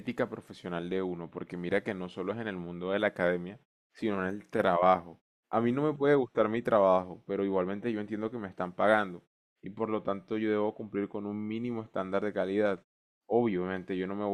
ética profesional de uno, porque mira que no solo es en el mundo de la academia, sino en el trabajo. A mí no me puede gustar mi trabajo, pero igualmente yo entiendo que me están pagando y por lo tanto yo debo cumplir con un mínimo estándar de calidad. Obviamente yo no me